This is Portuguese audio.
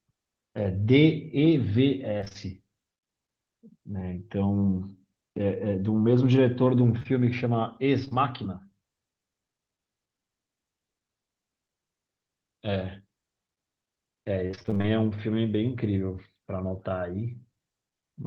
é D-E-V-S, né? Então, é do mesmo diretor de um filme que chama Ex Machina. É, é, esse também é um filme bem incrível para anotar aí.